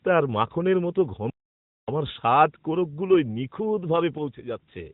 মাখনের মতো ঘনত্ব আমার স্বাদ কোরকগুলোয় নিখুঁতভাবে পৌঁছে যাচ্ছে!